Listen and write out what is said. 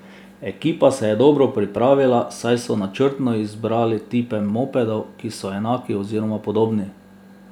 Ekipa se je dobro pripravila, saj so načrtno izbrali tipe mopedov, ki so enaki oziroma podobni.